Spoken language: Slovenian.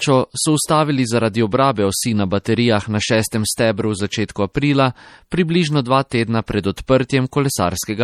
so ustavili zaradi obrabe osi na baterijah na šestem stebru v začetku aprila, približno dva tedna pred odprtjem kolesarskega